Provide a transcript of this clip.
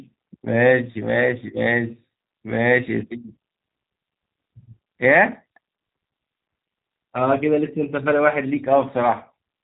ماشي ماشي ماشي ماشي يا سيدي ايه اه كده لسه انت فارق واحد ليك اه بصراحة